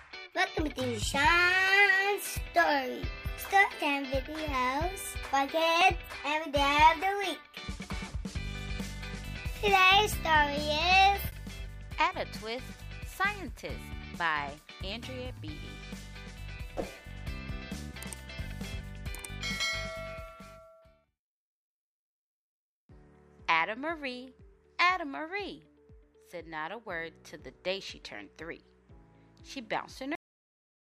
Welcome to Shon's Story. Story time videos for kids every day of the week. Today's story is Ada Twist Scientist by Andrea Beaty. Ada Marie, Ada Marie said not a word till the day she turned three. She bounced in her